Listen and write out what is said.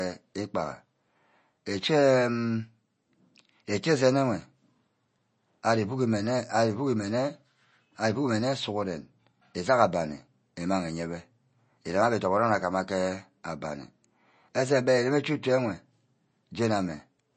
îkpaha. iche. iche esen enwe ari-vuck mme nneyene. ari vuck îme nne. ari vuck mme nne sughuren. igagha abani ímag îyebe. îrem abbe idoboro nna guma ke abbani. esene wor ni rem utu-tu-ewe jeni ame mme